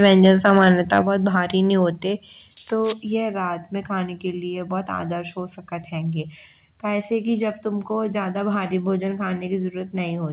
व्यंजन समानता बहुत भारी नहीं होते। तो यह रात में खाने के लिए बहुत आदर्श हो सकत हेंगे। काय से की जब तुमको ज्यादा भारी भोजन खाने की जरूरत नहीं